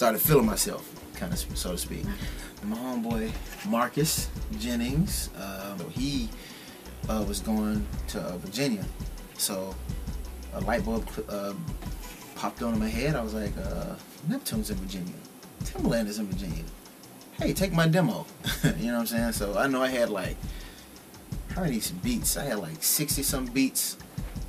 started feeling myself, kind of, so to speak. My homeboy, Marcus Jennings, uh, he uh, was going to uh, Virginia. So a light bulb uh, popped on in my head. I was like, uh, Neptunes in Virginia. Timbaland is in Virginia. Hey, take my demo. you know what I'm saying? So I know I had like how many beats? I had like 60 some beats